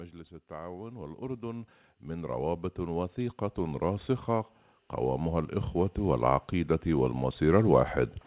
مجلس التعاون والأردن من روابط وثيقة راسخة قوامها الإخوة والعقيدة والمصير الواحد